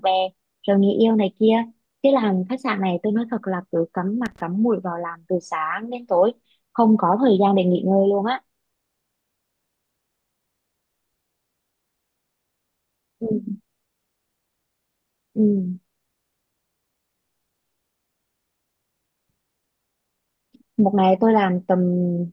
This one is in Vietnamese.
bè rồi người yêu này kia chứ làm khách sạn này tôi nói thật là cứ cắm mặt cắm mũi vào làm từ sáng đến tối không có thời gian để nghỉ ngơi luôn á ừ. Ừ. một ngày tôi làm tầm